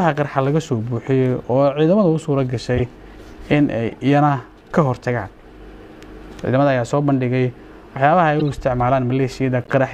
qarxa laga soo buuxiyey oo ciidamada u suura gashay in ay iyana ka hortagaan ciidamada ayaa soo bandhigay waxyaabaha ay u isticmaalaan maleeshiyada qaraxyada